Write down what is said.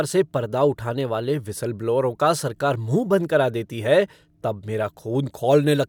से पर्दा उठाने वाले व्हिसल ब्लोअरों का सरकार मुह बंद करा देती है तब मेरा खून खौलने